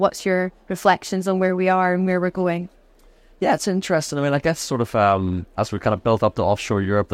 what's your reflections on where we are and where we're going? Yeah, it's interesting. I mean, I guess sort of um, as we kind of built up to offshore Europe, the